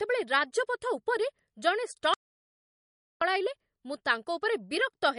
ଯେତେବେଳେ ରାଜପଥ ଉପରେ ଜଣେ ଷ୍ଟଣ୍ଟମ୍ୟାନ୍ ଚଳାଇଲେ ମୁଁ ତାଙ୍କ ଉପରେ ବିରକ୍ତ